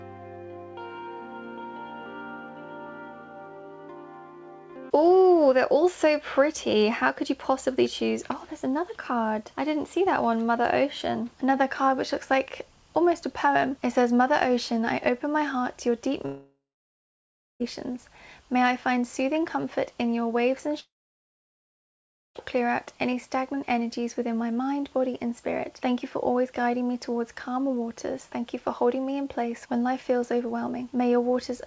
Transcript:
they're all so pretty. How could you possibly choose? Oh, there's another card. I didn't see that one, Mother Ocean. Another card which looks like almost a poem. It says, Mother Ocean, I open my heart to your deep revelations. May I find soothing comfort in your waves and help clear out any stagnant energies within my mind, body, and spirit. Thank you for always guiding me towards calmer waters. Thank you for holding me in place when life feels overwhelming. May your waters